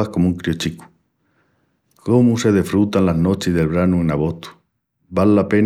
comu un críu chicu. Cómu se desfrutan las nochis del branu en abostu, val la